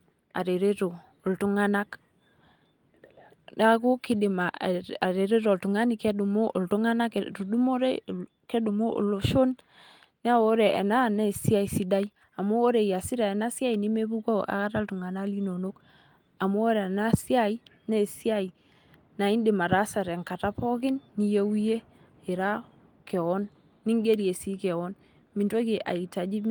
atareto iltunganak neeku kaidim atareto iltunganak kedumu olosho naa ore ena naa esiai sidai amu ore iasita ena siai naa mepukoo akata iltunganak linonoamu ore ena siai naa esiai naidim ataasa tenkataa pooki niyieu iyie iraa kewon nigerie sii kewon mintoki ai hitaji